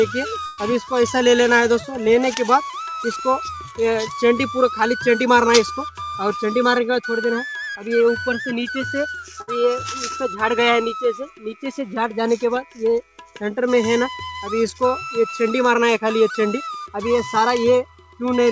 देखिए अभी इसको ऐसा ले लेना है दोस्तों लेने के बाद इसको चंडी पूरा खाली चंडी मारना है इसको और चंडी मारने के बाद छोड़ देना है अभी ये ऊपर से नीचे से अभी ये इसका झाड़ गया है नीचे से नीचे से झाड़ जाने के बाद ये सेंटर में है ना अभी इसको ये चंडी मारना है खाली ये चंडी अभी ये सारा ये क्यों नहीं